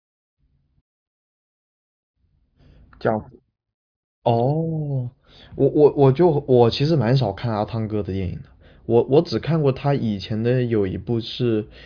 叫哦，我我我就我其实蛮少看阿汤哥的电影的，我我只看过他以前的有一部是